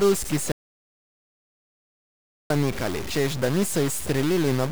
Proruski zanikali, češ da niso izstrelili